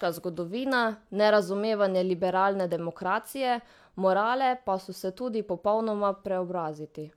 zgodovina, nerazumevanje liberalne demokracije, morale pa so se tudi popolnoma preobraziti.